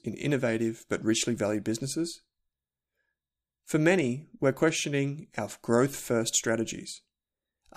in innovative but richly valued businesses? For many, we're questioning our growth first strategies.